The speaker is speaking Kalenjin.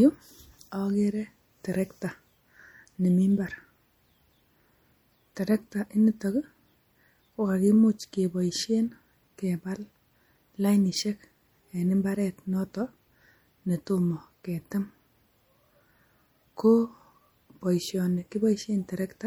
akere terekta nemi mbar, terektainitok ii, ko kakimuch keboisien kebal lainisiek en imbaret noto netomo ketem, ko boisioni kiboisie terekta